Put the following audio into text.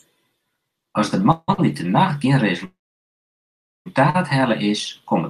As der moandeitenacht gjin resultaat helle is, komme